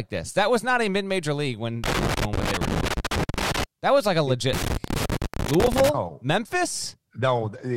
this. That was not a mid major league when they were doing what they were doing. That was like a legit league. Louisville, no. Memphis. No,